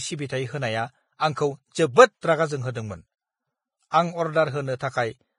सिबिथाइ होनाया आंखौ जोबोद रागा जोंहोदोंमोन। आं अर्डार होनो थाखाय